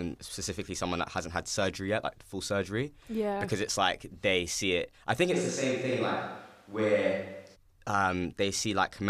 specifically someone that hasn't had surgery yet, like full surgery. Yeah, because it's like they see it. I think it's the same thing like where um, they see like